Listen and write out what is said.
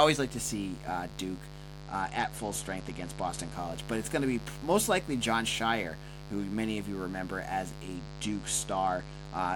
always like to see uh, Duke uh, at full strength against Boston College. But it's going to be most likely Jon Scheyer, who many of you remember as a Duke star. Uh,